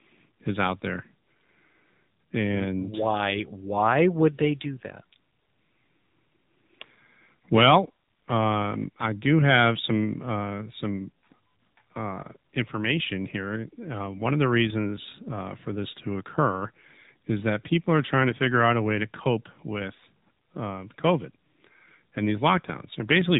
is out there. And why why would they do that? Well, um, I do have some uh, some uh, information here. Uh, one of the reasons uh, for this to occur is that people are trying to figure out a way to cope with um, COVID and these lockdowns. They're basically